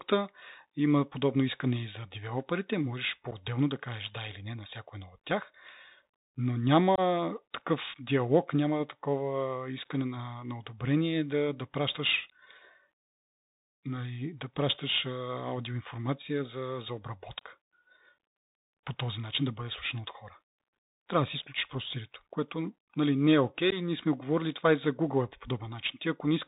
Има подобно искане и за девелоперите. Можеш по-отделно да кажеш да или не на всяко едно от тях. Но няма такъв диалог, няма такова искане на, на одобрение да, да пращаш нали, да пращаш аудиоинформация за, за обработка по този начин да бъде слушано от хора. Трябва да си изключиш просто сирито, което нали, не е окей. Okay. Ние сме говорили това и за Google е по подобен начин. Ти ако не